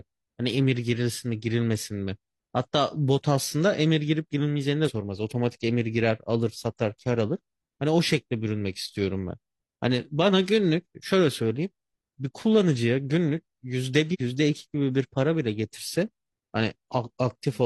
hani emir girilsin mi girilmesin mi Hatta bot aslında emir girip girilmeyeceğini de sormaz. Otomatik emir girer, alır, satar, kar alır. Hani o şekle bürünmek istiyorum ben. Hani bana günlük şöyle söyleyeyim. Bir kullanıcıya günlük yüzde yüzde iki gibi bir para bile getirse hani a- aktif